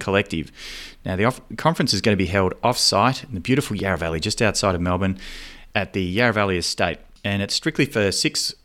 Collective. Now, the off- conference is going to be held off site in the beautiful Yarra Valley just outside of Melbourne at the Yarra Valley Estate and it's strictly for six